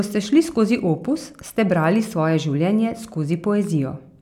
ste šli skozi opus, ste brali svoje življenje skozi poezijo.